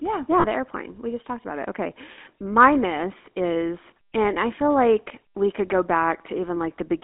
Yeah. Yeah, the airplane. We just talked about it. Okay. My miss is, and I feel like we could go back to even like the